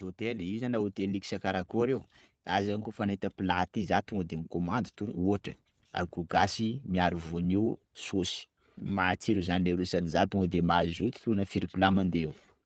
hotely, io zany na hotely luxe karakory io, zah zany koafa nahita plat ty zah tonga de mi commande to, ohatra; akoho gasy miaro voanio saost matsiro zany leroa, sady zah tonga de mazoto na firy plat mandeh eo.